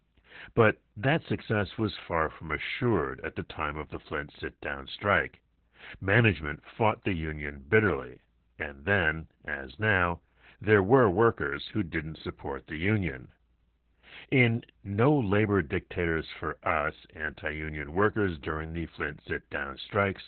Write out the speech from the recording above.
But that success was far from assured at the time of the Flint sit down strike. Management fought the union bitterly, and then, as now, there were workers who didn't support the union. In No Labor Dictators for Us Anti Union Workers During the Flint Sit Down Strikes,